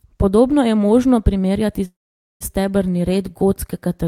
Podobno je možno primerjati stebrni red gotske